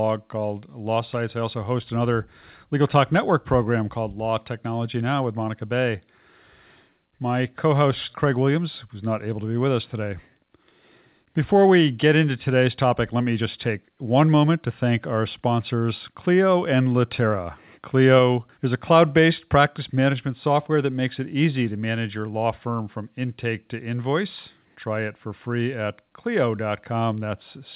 blog called LawSites. I also host another Legal Talk Network program called Law Technology Now with Monica Bay. My co host, Craig Williams, was not able to be with us today. Before we get into today's topic, let me just take one moment to thank our sponsors, Clio and Litera. Clio is a cloud based practice management software that makes it easy to manage your law firm from intake to invoice. Try it for free at Clio.com. That's